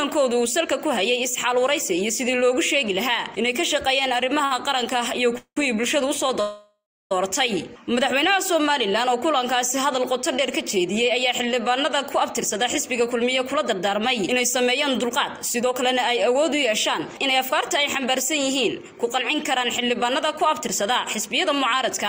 kulankoodu uu salka ku hayay isxaal waraysi iyo sidii loogu sheegi lahaa inay ka shaqeeyaan arrimaha qaranka iyo kuwii bulshadu usoo doortay madaxweynaha somalilan oo kulankaasi hadal qoto dheer ka jeediyey ayaa xildhibaanada ku abtirsada xisbiga kulmiye kula dardaarmay inay sameeyaan dulqaad sidoo kalena ay awood u yeeshaan inay afkaar sababta ay xambaarsan yihiin ku qancin karaan xildhibaanada ku abtirsada xisbiyada mucaaradka